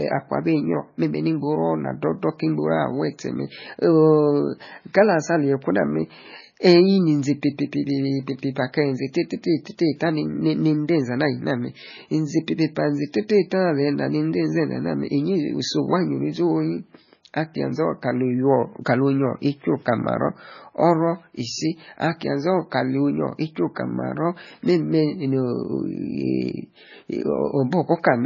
aku. abi yrior. memer ni-igboru. ina-igboru ina dodor-waa. awey. etie mer. kalah. aleyi. kuna. mer eyie. ni-ni-ie isie-epa,-epa-paa. kieyi izie-etta-etta. ta. nende-eze-zee ana. ali-zenamar minzi. epa epa,-paa kali-etta. tte-tta. nena nede. eze-zee ana ali na-mer. ize-epa-epa. paa kali etta-tta-taa iyie isom wa noyii oh-yi. akia-zor-kali iwior kalor-onyior. ichruu. kali maro oro. isi. akia yazor-kalor. onyior ichiuu kali-maro obee-okorka amer.